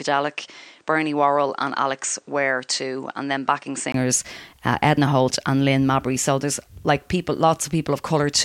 Funkadelic, Bernie Worrell, and Alex Weir, too. And then backing singers uh, Edna Holt and Lynn Mabry. So there's like people, lots of people of colour